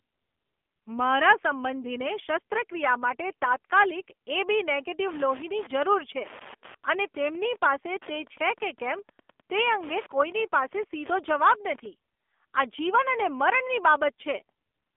મારા સંબંધીને શસ્ત્રક્રિયા માટે તાત્કાલિક એ.બી. નેગેટીવ લોહીની જરૂર છે, અને તેમની પાસે તે છે કે કેમ તે અંગે કોઈની પાસે સીધો જવાબ નથી. આ જીવન અને મરણની બાબત છે!